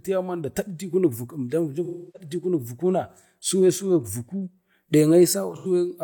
tladatiyauba emda tudara e kunik vukuna seye vuku dang aisa seyak vuku